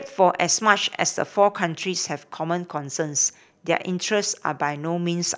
for as much as the four countries have common concerns their interest are by no means